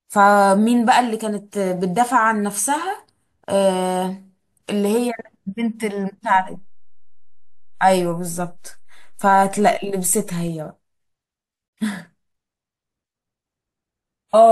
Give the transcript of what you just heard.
فمين بقى اللي كانت بتدافع عن نفسها آه، اللي هي البنت المساعدة ايوه بالظبط فلبستها هي بقى.